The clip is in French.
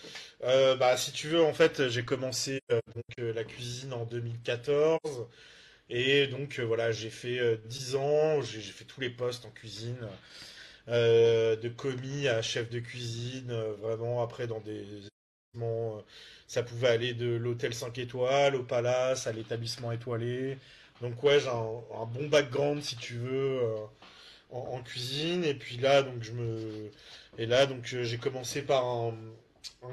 Euh, bah, si tu veux, en fait, j'ai commencé euh, donc euh, la cuisine en 2014. Et donc, euh, voilà, j'ai fait euh, 10 ans, j'ai j'ai fait tous les postes en cuisine. euh, de commis à chef de cuisine, euh, vraiment après dans des établissements, euh, ça pouvait aller de l'hôtel 5 étoiles au palace, à l'établissement étoilé. Donc ouais, j'ai un, un bon background si tu veux euh, en, en cuisine. Et puis là, donc je me, et là donc euh, j'ai commencé par un, un